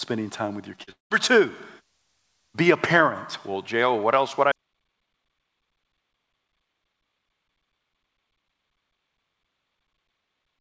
Spending time with your kids. Number two, be a parent. Well, J.O., what else would I know,